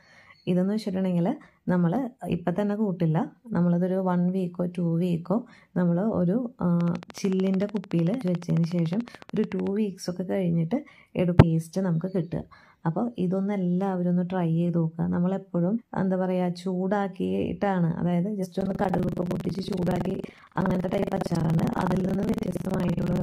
ഇതെന്ന് വെച്ചിട്ടുണ്ടെങ്കിൽ നമ്മൾ ഇപ്പം തന്നെ കൂട്ടില്ല നമ്മളതൊരു വൺ വീക്കോ ടു വീക്കോ നമ്മൾ ഒരു ചില്ലിൻ്റെ കുപ്പിയിൽ വെച്ചതിന് ശേഷം ഒരു ടു വീക്സൊക്കെ കഴിഞ്ഞിട്ട് ടേസ്റ്റ് നമുക്ക് കിട്ടുക അപ്പോൾ ഇതൊന്ന് എല്ലാവരും ഒന്ന് ട്രൈ ചെയ്ത് നോക്കുക നമ്മളെപ്പോഴും എന്താ പറയുക ചൂടാക്കിയിട്ടാണ് അതായത് ജസ്റ്റ് ഒന്ന് കടുകൊക്കെ പൊട്ടിച്ച് ചൂടാക്കി അങ്ങനത്തെ ടൈപ്പ് അച്ചാറുണ്ട് അതിൽ നിന്ന് വ്യത്യസ്തമായിട്ടുള്ളൊരു